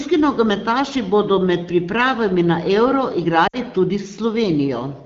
Turški nogometaši bodo med pripravami na Euro igrali tudi s Slovenijo.